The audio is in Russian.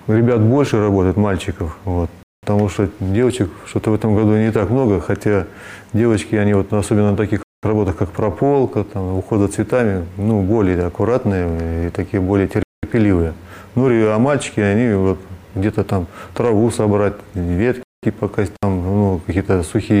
ребят больше работает, мальчиков, вот, потому что девочек что-то в этом году не так много, хотя девочки, они вот особенно на таких работах, как прополка, там, уход цветами, ну, более аккуратные и такие более терпеливые. Ну, а мальчики, они вот где-то там траву собрать, ветки пока там, ну, какие-то сухие